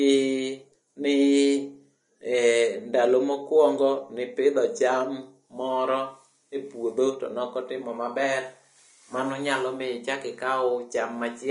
gi ndalo mokwongo mipidho cham moro to nokotimo maber. Mano nyalo mi ichak ikaw cham machielo